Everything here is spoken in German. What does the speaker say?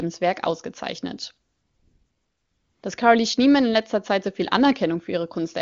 Lebenswerk ausgezeichnet. Dass Carly Schneeman in letzter Zeit so viel Anerkennung für ihre Kunst